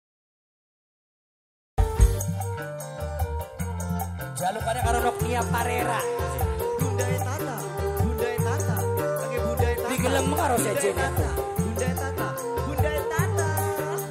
Jaluk pada karo Noknia Parera Bundai Tata, Bundai Tata, kakek Bundai Tata Digelem karo sejenya tuh Bundai Tata, Bundai Tata